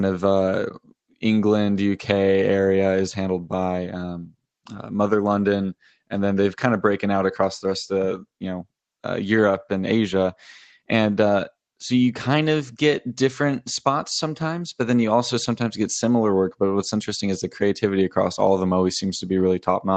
of uh, England, UK area is handled by um, uh, Mother London, and then they've kind of broken out across the rest of you know uh, Europe and Asia, and uh, so you kind of get different spots sometimes, but then you also sometimes get similar work. But what's interesting is the creativity across all of them always seems to be really top